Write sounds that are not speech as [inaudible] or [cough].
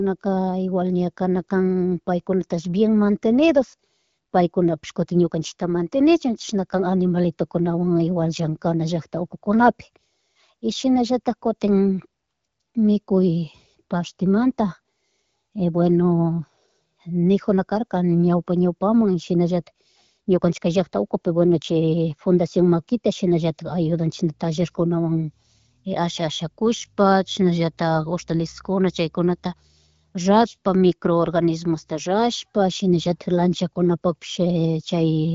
chaykunaka, igual ña kanakan, paikunatash bien mantenidos [noise] paykunapish kutin ñukanchikta mantenichun chishna kan animalitukunawan igual llankana llackta ukukunapi. [noise] Y shinallatik, kutin, [noise] mikuy partimanta, bueno nejunakarka, ñawpa, ñawpaman shinallatik [noise] ñukanchik kay llackta ukupi bueno chay Fundación Maquita shinallatik ayudan, chishna tallerkunawna [noise] y asha, asha kushpa kishnallatak hortalisaskuna chaykunata rushpa micro organismos ta rushpa, shinallatik lanchakunapupas, [noise] chay